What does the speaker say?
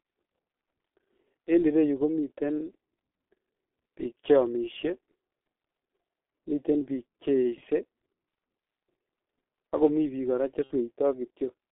en ireyuu komiten biik cheomishe, miten biik cheyeise, ak komii biik kora chesweitoi kityok